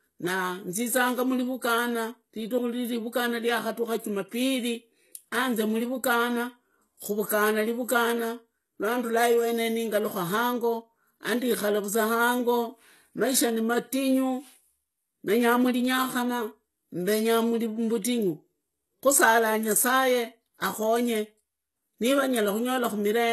na nzizanga mrivugana ridiku lilirukana lyakuduka jumapili anzia murivuriana, kuvugana rivugana, lwa ndulaiweneo ningalukanga hango andikala vuzwa hango, maisha nimatingu menyazaa murinyakana menya mvutingu kusala nyasaye akhonye niva nyalakunyolaku mivembe,